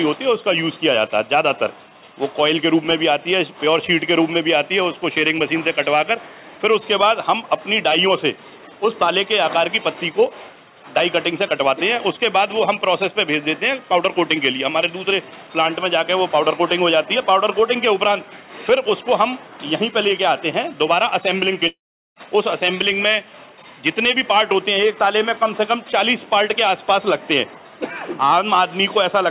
होती है उसका यूज़ किया जाता है ज़्यादातर वो कॉयल के रूप में भी आती है प्योर शीट के रूप में भी आती है उसको शेयरिंग मशीन से कटवा कर फिर उसके बाद हम अपनी डाइयों से उस ताले के आकार की पत्ती को डाई कटिंग से कटवाते हैं उसके बाद वो हम प्रोसेस पे भेज देते हैं पाउडर कोटिंग के लिए हमारे दूसरे प्लांट में जाके वो पाउडर कोटिंग हो जाती है पाउडर कोटिंग के उपरांत फिर उसको हम यहीं पर लेके आते हैं दोबारा असेंबलिंग के उस असेंबलिंग में जितने भी पार्ट होते हैं एक ताले में कम से कम 40 पार्ट के आसपास लगते हैं आम आदमी को ऐसा